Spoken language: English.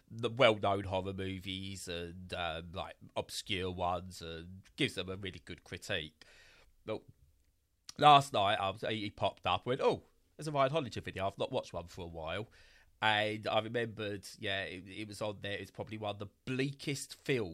the well-known horror movies and uh, like obscure ones, and gives them a really good critique. But last night, I was, he popped up. Went, oh, there's a Ryan Hollinger video. I've not watched one for a while. And I remembered, yeah, it, it was on there. It's probably one of the bleakest films